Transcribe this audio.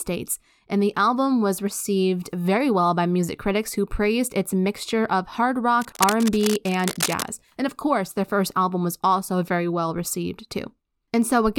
States. And the album was received very well by music critics who praised its mixture of hard rock, R&B, and jazz. And of course, their first album was also very well received too. And so,